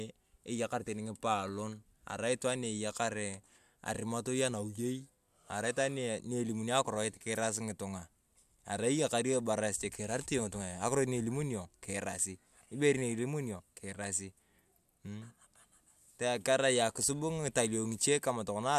ni eyakare teni ng’ipolon arai itwaan ni eyakare arimatoi anawiyei, arai itwaan ni ilimuni akuroit kiirasi ng’itong’a. Arai iyakar yong ibarasil, kiirarete yong ng’itung'a. Akuroit na ilimuni yong, kiirasi, ibere ni ilimuni yong kiirasi. Kerai akisub ng’italio ng’iche kama to kona